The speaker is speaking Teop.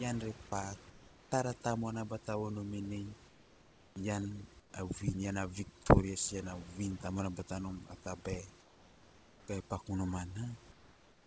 tara tamuana bata vonom en ean a victorious, ean na win tamuana batanom a tabae to kahi paku noman